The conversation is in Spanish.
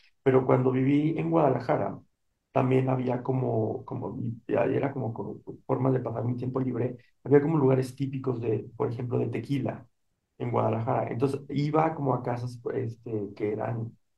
pero cuando viví en Guadalajara también había como, como, ya era como, como formas de pasar mi tiempo libre. Había como lugares típicos de, por ejemplo, de tequila en Guadalajara. Entonces iba como a casas este, que eran